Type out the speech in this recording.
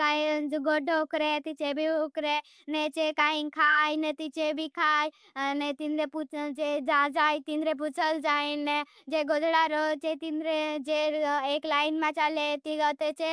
काई। जो गड़ो उकरे ती चेबी उकरे ने चे काहिं खाई। ने ती चेबी खाई ने तीन्द्रे पुछल जाई। ने जे गोधरा रो चे। तीन्द्रे जे एक लाइन मा चाले ती गोधरा चे